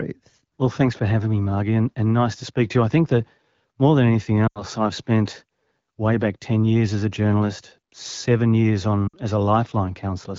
Truths? Well, thanks for having me, Margie, and, and nice to speak to you. I think that more than anything else, I've spent way back 10 years as a journalist, seven years on as a lifeline counsellor,